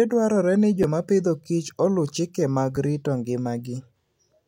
dwarore ni joma Agriculture and Food oluw chike mag rito ngimagi.